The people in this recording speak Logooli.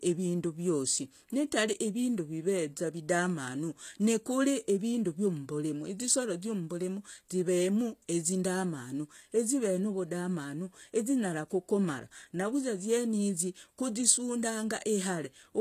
vindu vyosi, nitari vindu viveza vidamanu, nikuri vindu vyummburimu. Iziswara ziummburimu zivemu izindamanu, izive nuvudamanu, zinyara kukumara. Navuza izienizi kuzisundanga ihare